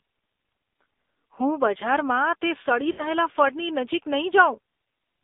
હું બજારમાં તે સડી રહેલા ફળની નજીક નહીં જાઉં.